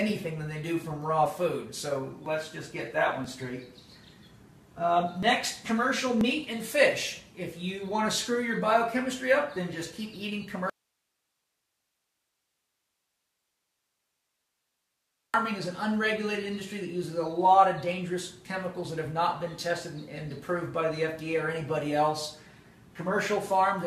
anything than they do from raw food. So let's just get that one straight. Uh, next, commercial meat and fish. If you want to screw your biochemistry up, then just keep eating commercially farming is an unregulated industry that uses a lot of dangerous chemicals that have not been tested and approved by the FDA or anybody else. Commercial farms,